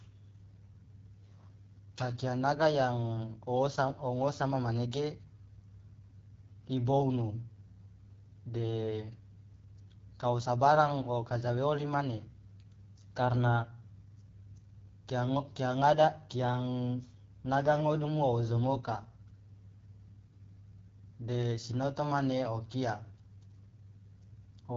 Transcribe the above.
ka kianaga yang o ngosama manege ibounu de kao sabarang kajawe oli mane karna kianaga ngodumu ojomoka de sinoto mane okia o